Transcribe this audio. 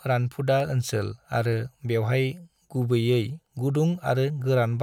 रानफुदा ओनसोल आरो बेवहाय गुबैयै गुदुं आरो गोरान